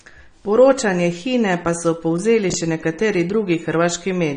Poročanje Hine pa so povzeli še nekateri drugi hrvaški